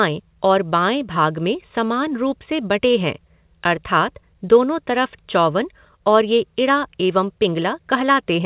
दाएं और बाएं भाग में समान रूप से बंटे हैं अर्थात दोनों तरफ चौवन और ये इड़ा एवं पिंगला कहलाते